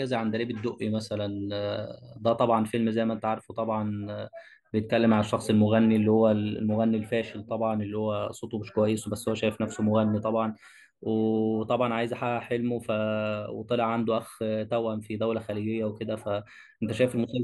زي عندليب الدقي مثلا آه، ده طبعا فيلم زي ما انت عارفه طبعا آه، بيتكلم عن الشخص المغني اللي هو المغني الفاشل طبعا اللي هو صوته مش كويس بس هو شايف نفسه مغني طبعا وطبعا عايز يحقق حلمه ف... وطلع عنده اخ توأم في دوله خليجيه وكده فانت شايف المسلسل